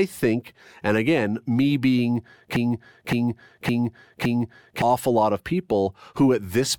think, and again, me being awful lot of people who at this